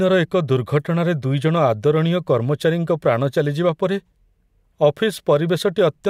ଏକ ଦୁର୍ଘଟଣାରେ ଦୁଇ ଜଣ ଆଦରଣୀୟ କର୍ମଚାରୀଙ୍କ ପ୍ରାଣ ଚାଲିଯିବା ପରେ ଅଫିସ ପରିବେଶଟି